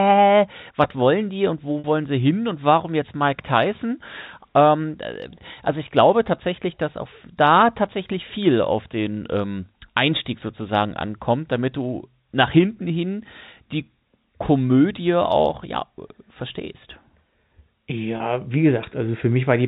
was wollen die und wo wollen sie hin und warum jetzt Mike Tyson? Ähm, äh, also ich glaube tatsächlich, dass auf da tatsächlich viel auf den ähm, Einstieg sozusagen ankommt, damit du nach hinten hin die Komödie auch ja verstehst. Ja, wie gesagt, also für mich war die